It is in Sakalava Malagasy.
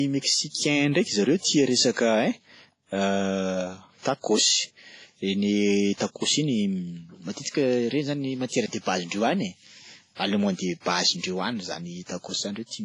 mexicain ndraiky zareo tia resaka ein tacos, iny tacos iny matetika ireny zany matière de basendreo any e, aliment de basendreo any zany tacos zany, reo tia